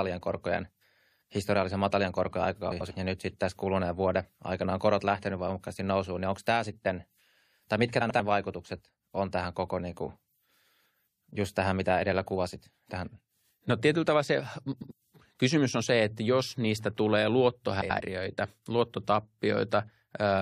korkojen, historiallisen matalien korkojen aikakausi, ja nyt sitten tässä kuluneen vuoden aikana on korot lähtenyt voimakkaasti nousuun, niin onko tämä sitten, tai mitkä tämän vaikutukset on tähän koko niinku, just tähän, mitä edellä kuvasit, tähän? No tietyllä tavalla se kysymys on se, että jos niistä tulee luottohäiriöitä, luottotappioita,